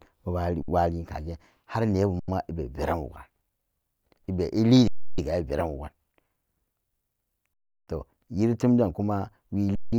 ma walien kagen har nebu ma ibe veran wusan ibe-iliriga i'veran wugan toh yiri tum den kuma wii